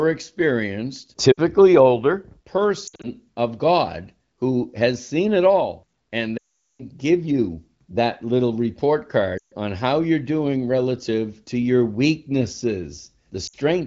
experienced, typically older person of God who has seen it all. And give you that little report card on how you're doing relative to your weaknesses. The strengths